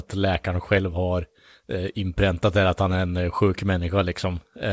att läkaren själv har eh, inpräntat det att han är en eh, sjuk människa liksom.